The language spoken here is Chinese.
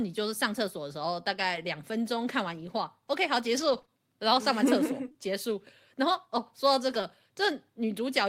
你就是上厕所的时候大概两分钟看完一画，OK 好结束，然后上完厕所 结束。然后哦，说到这个，这女主角